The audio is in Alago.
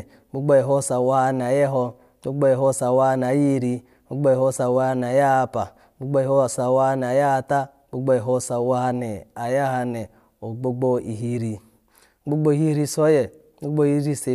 gbogbo eho sawahare ayeho, gbogbo eho sawahare ayihiri, gbogbo eho sawahare ayahapa, gbogbo eho sawahare ayahata, gbogbo eho sawahare ayahane, ogbogbo ihiri, ogbogbo ihiri soye, ogbogbo ihiri